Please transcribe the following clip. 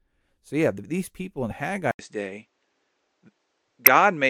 so, yeah, these people in Haggai's day, God may